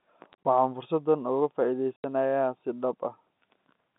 Waxaan fursadan uga faa'iidaysanaynaa si dhab ah."